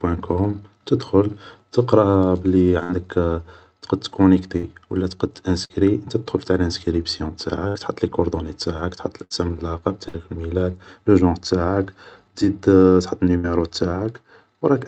بوان كوم, تدخل, تقرى بلي عندك تقد تكونيكتي ولا تقد تانسكري, نتا تدخل في تاع لانسكريبسيون تاعك, تحط لي كوردوني تاعك, تحط لاسم اللقب تاريخ الميلاد, لو جونر تاعك, تزيد تحط النيميرو تاعك, و راك